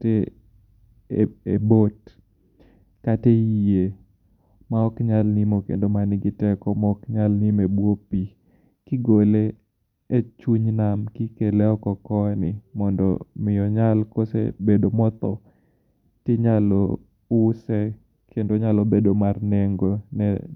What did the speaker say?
e boat kata e yie maok nyal nimo kendo ma nigi teko mok nyal nimo e bwo pi kigole e chuny nam kikelo oko koni mondo miyo nyal kosebedo motho tinyalo use kendo onyalo bedo mar nengo ne